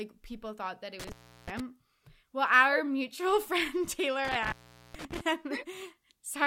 Like people thought that it Well, our mutual friend Taylor and, sorry